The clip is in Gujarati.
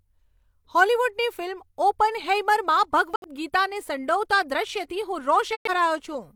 હોલિવૂડની ફિલ્મ "ઓપનહેઇમર"માં ભગવદ ગીતાને સંડોવતા દૃશ્યથી હું રોષે ભરાયો છું.